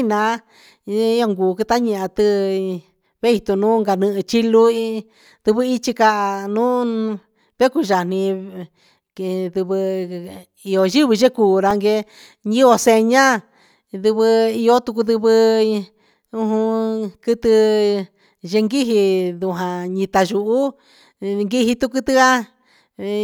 tia iangu quetai vei tu nuun ganihin chilu in ndigui ichi caa un tecu xaan ye ndivɨ iyo ivɨ cha cuu ra guee uhun sea ndivɨ iyo tici ndivɨ in ujum quiti yindiji ndujan ita xuhun ndijiti quitian